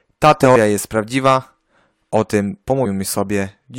ta teoria jest prawdziwa? O tym pomówimy sobie w